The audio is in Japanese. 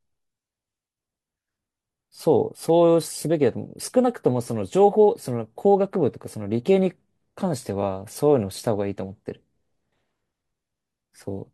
そう、そうすべきだと思う。少なくともその情報、その工学部とかその理系に関しては、そういうのをした方がいいと思ってる。そう。